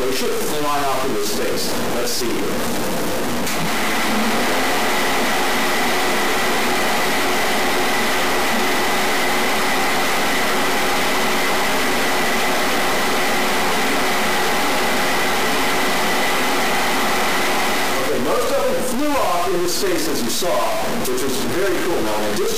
they should fly off into space. Let's see here. Okay, most of them flew off into space as you saw, which was very cool. Now when I